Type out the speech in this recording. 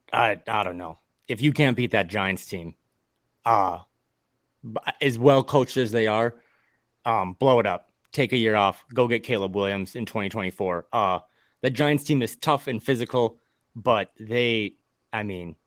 I I don't know if you can't beat that Giants team, uh as well coached as they are, um, blow it up. Take a year off. Go get Caleb Williams in 2024. Uh, the Giants team is tough and physical, but they, I mean,